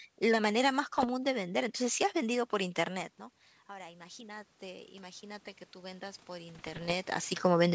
la manera más común de vender. Entonces, si has vendido por internet, ¿no? Ahora, imagínate, imagínate que tú vendas por internet, así como vendes